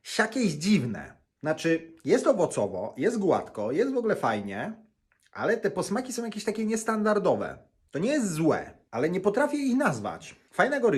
Jakieś dziwne. Znaczy, jest owocowo, jest gładko, jest w ogóle fajnie, ale te posmaki są jakieś takie niestandardowe. To nie jest złe, ale nie potrafię ich nazwać. Fajna